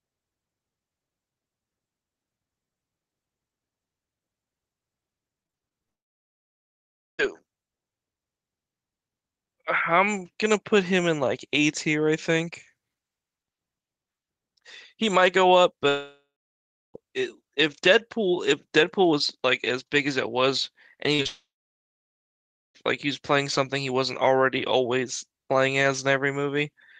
Yeah, I'm gonna put him in like A tier, I think. He might go up, but It, if Deadpool, if Deadpool was like as big as it was, and he was different, like he was playing something he wasn't already always playing as in every movie.